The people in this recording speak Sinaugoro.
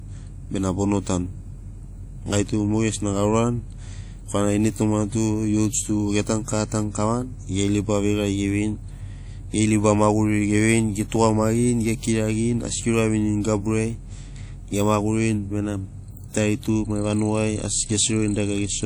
bena bono tanu. Gaitu mogesina gaurani korana initoma tu youths tug e tanu kava tanu kavani geri liba veigari geveini, geri liba maguriri geveini, getugamagirini, ge kiragirini asi ge uravinirini gaburiai gemagurini benamo tari tu mai vanugai asi ge serorini dagarari ge